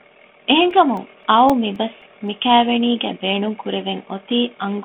އެހެން ކަމުން އައު މިބަސް މިކައިވެނީގައި ބޭނުންކުރެވެން އޮތީ